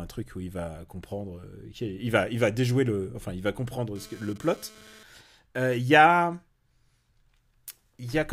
truc où il va comprendre, euh, il va, il va déjouer le, enfin il va comprendre le plot. Il y a, il y a quand